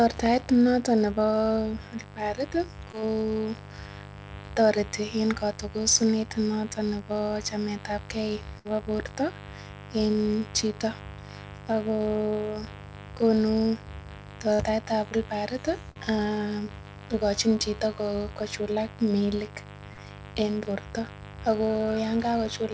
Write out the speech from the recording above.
Tortaet noton nebo olbarit ih ko toreti en kotogosunet noton nebo chametabgee nebo borto en chito ako konu tortaet ab olbarit ih ikochin chito kochulak melik en borto ako yan kakochulak